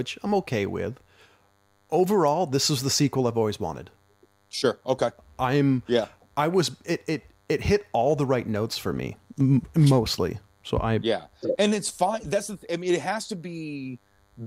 which I'm okay with. Overall, this is the sequel I've always wanted. Sure. Okay. I'm. Yeah. I was. It it it hit all the right notes for me, m- mostly. So I yeah, and it's fine. That's the. Th- I mean, it has to be. They